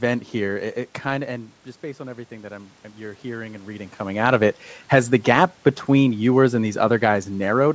event here, it, it kind of and just based on everything that I'm you're hearing and reading coming out of it, has the gap between Ewers and these other guys narrowed